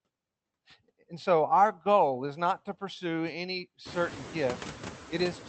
And so, our goal is not to pursue any certain gift, it is